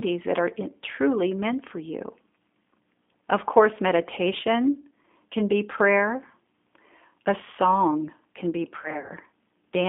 that are truly meant for you. Of course, meditation can be prayer, a song can be prayer,